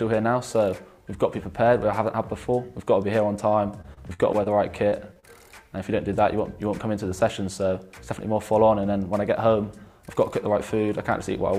here now, so we've got to be prepared. We haven't had before. We've got to be here on time. We've got to wear the right kit. And if you don't do that, you won't, you won't come into the session. So it's definitely more full on. And then when I get home, I've got to cook the right food. I can't just eat what I